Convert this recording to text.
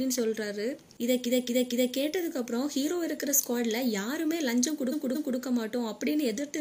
அப்படின்னு சொல்கிறாரு இதை கேட்டதுக்கப்புறம் ஹீரோ இருக்கிற ஸ்குவாடில் யாருமே லஞ்சம் கொடுக்க மாட்டோம் அப்படின்னு எதிர்த்து